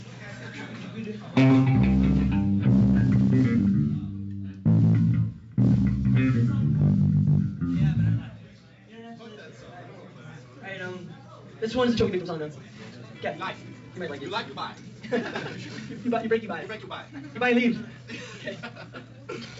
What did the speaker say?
this one's a choking victim song though. Okay. Like. You might like it. You like, you buy. you, you, buy, you break, you buy. You break, you buy. You buy and leave. okay. Go